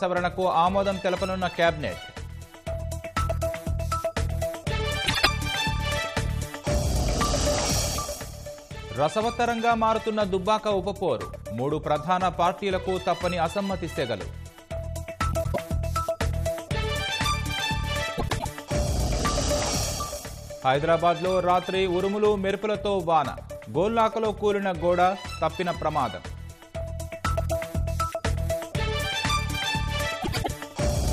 సవరణకు ఆమోదం తెలపనున్న కేబినెట్ రసవత్తరంగా మారుతున్న దుబ్బాక ఉపపోరు మూడు ప్రధాన పార్టీలకు తప్పని అసమ్మతి సెగలు హైదరాబాద్లో రాత్రి ఉరుములు మెరుపులతో వాన గోల్లాకలో కూలిన గోడ తప్పిన ప్రమాదం